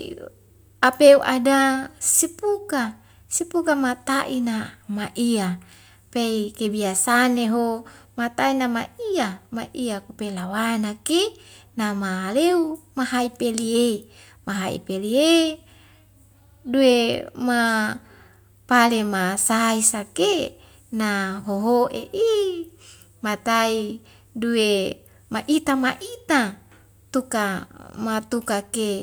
apeu ada sepuka sepuka mataina maiya pei kebiasane ho matai nama iya maiya pelawana ki nama leu mahai peli e maha i peli e duwe ma pale ma sai sa ke na hoho'e i matai duwe ma'ita ma'ita tuka matuka ke